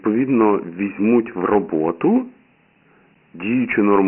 Відповідно, візьмуть в роботу діючу норму